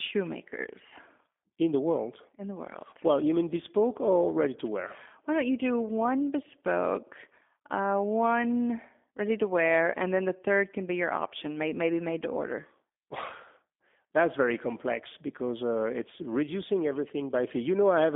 shoemakers? In the world. In the world. Well, you mean bespoke or ready to wear? Why don't you do one bespoke, uh, one ready to wear, and then the third can be your option, may- maybe made to order. That's very complex because uh, it's reducing everything by three. You know, I have